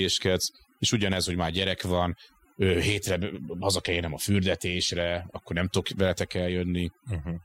hülyéskedsz, és ugyanez, hogy már gyerek van, hétre haza kell a fürdetésre, akkor nem tudok veletek eljönni. Uh-huh.